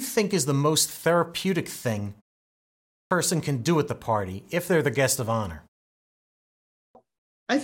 think is the most therapeutic thing person can do at the party if they're the guest of honor? I